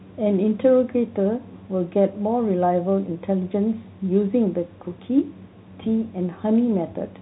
an interrogator will get more reliable intelligence using the cookie tea and honey method